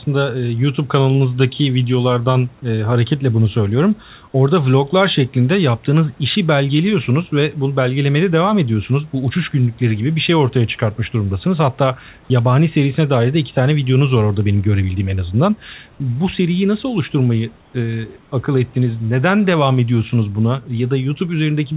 aslında e, YouTube kanalınızdaki videolardan e, hareketle bunu söylüyorum. Orada vloglar şeklinde yaptığınız işi belgeliyorsunuz ve bunu belgelemeye de devam ediyorsunuz. Bu uçuş günlükleri gibi bir şey ortaya çıkartmış durumdasınız. Hatta yabani serisine dair de iki tane videonuz var orada benim görebildiğim en azından. Bu seriyi nasıl oluşturmayı e, akıl ettiniz? Neden devam ediyorsunuz buna? Ya da YouTube üzerindeki